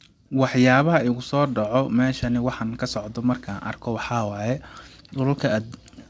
Wax yaabaha igusoo dhaco ,meeshani waxan ka socdo markaan arko ,waxaa waaye dhulka